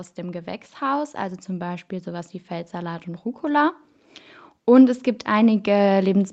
dem Gewächshaus, also zum Beispiel sowas wie Feldsalat und Rucola. Und es gibt einige Lebensmittel,